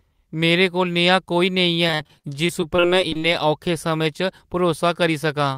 मेरे कोल नेहा कोई नेईं ऐ जिस उप्पर में इन्ने औखे समें च भरोसा करी सकां।